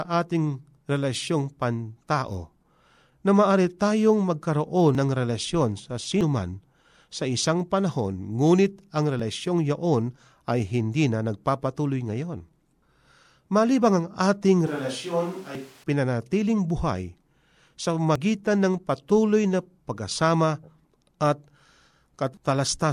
ating relasyong pantao na maaari tayong magkaroon ng relasyon sa sinuman sa isang panahon, ngunit ang relasyong yaon ay hindi na nagpapatuloy ngayon. Malibang ang ating relasyon ay pinanatiling buhay sa magitan ng patuloy na pag-asama at katalastasan